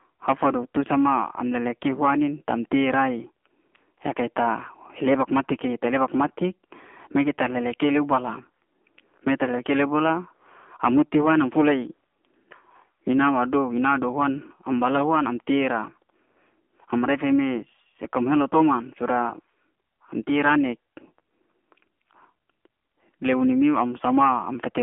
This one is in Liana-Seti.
hafa dou tusa ma am lele'ki fanin tam terai ya'kai ta lebak mati ke te lebak mati mege te lele kele bala meta la'kele bola am huti huan am fu lay ina'wa do, ina'do huan om bala huan am tei'ra am refe'me se kon'holo toma sudah antirane le ni meuw am sama am tete